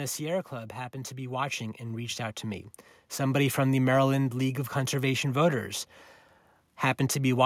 the Sierra Club happened to be watching and reached out to me. Somebody from the Maryland League of Conservation Voters happened to be